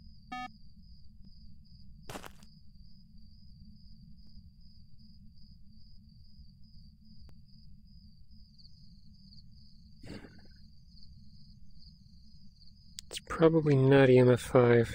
It's probably not EMF5,